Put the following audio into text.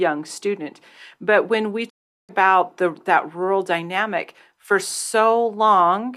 young student. But when we about the that rural dynamic, for so long